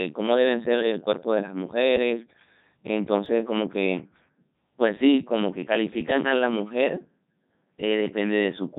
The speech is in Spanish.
que cómo deben ser el cuerpo de las mujeres. Entonces, como que, pues sí, como que califican a la mujer, eh, depende de su